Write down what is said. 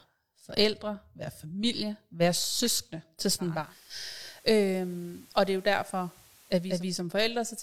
forældre, være familie, være søskende til sådan et barn. Øhm, og det er jo derfor, at vi som forældre, så